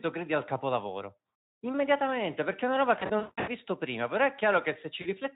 credi al capolavoro. Immediatamente, perché è una roba che non hai mai visto prima, però è chiaro che se ci rifletti